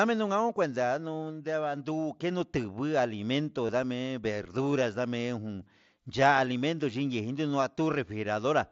Ndanu kuandiano nguia ndavan duu keno tingui alimento dame verdura dame jun, ya'a alimento yani chini nua atu refrijeradora,